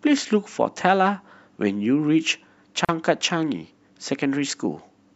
please look for Teela when you reach Changkat Changi Secondary School